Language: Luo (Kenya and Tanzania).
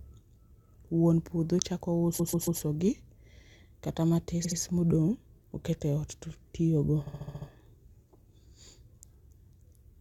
wuon puodho chako usogi kata matis modong oket e ot to otiyogo